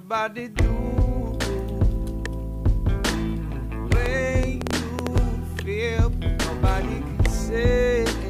Everybody do